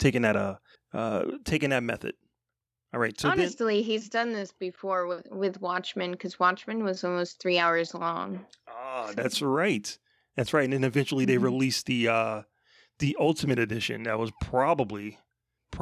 taking that uh, uh taking that method. All right. So honestly, then... he's done this before with, with Watchmen because Watchmen was almost three hours long. Ah, that's right. That's right. And then eventually they mm-hmm. released the uh, the Ultimate Edition that was probably